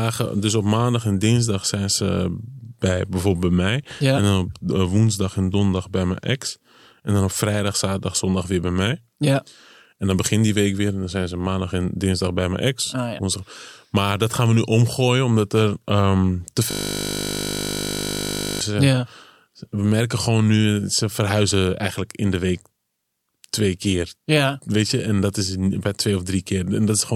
dagen. Dus op maandag en dinsdag zijn ze bij bijvoorbeeld bij mij. En dan op eh, woensdag en donderdag bij mijn ex. En dan op vrijdag, zaterdag, zondag weer bij mij. Ja. En dan begin die week weer. En dan zijn ze maandag en dinsdag bij mijn ex. Ah, maar dat gaan we nu omgooien, omdat er ehm, te, veel, Dus eh, we merken gewoon nu, ze verhuizen eigenlijk in de week twee keer. Ja. Weet je, en dat is bij twee of drie keer. En dat is gewoon